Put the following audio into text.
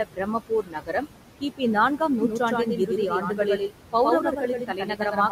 பிரம்மபூர் நகரம் கிபி நான்காம் நூற்றாண்டின் இறுதி ஆண்டுகளில் பவுரவர்களின் தலைநகரமாக